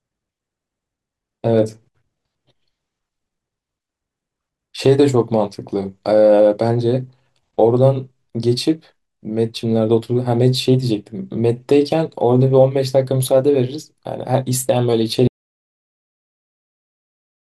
evet Şey de çok mantıklı. Ee, bence oradan geçip Metçimlerde oturdu. Ha Met şey diyecektim. Met'teyken orada bir 15 dakika müsaade veririz. Yani her isteyen böyle içeri